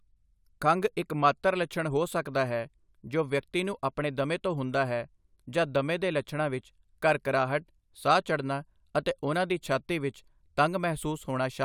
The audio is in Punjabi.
ਖੰਘ ਇਕਮਾਤਰ ਲੱਛਣ ਹੋ ਸਕਦਾ ਹੈ ਜੋ ਵਿਅਕਤੀ ਨੂੰ ਆਪਣੇ ਦਮੇ ਤੋਂ ਹੁੰਦਾ ਹੈ, ਜਾਂ ਦਮੇ ਦੇ ਲੱਛਣਾਂ ਵਿੱਚ ਘਰਘਰਾਹਟ, ਸਾਹ ਚੜ੍ਹਨਾ, ਅਤੇ ਉਹਨਾਂ ਦੀ ਛਾਤੀ ਵਿੱਚ ਤੰਗ ਮਹਿਸੂਸ ਹੋਣਾ